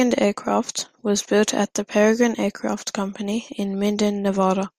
aircraft was built at the Peregrine Aircraft Company in Minden Nevada.